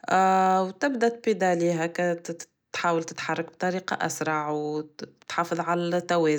و تبدا تبيدالي هكا تحاول تتحرك بطريقة اسرع و تحافظ على التوازن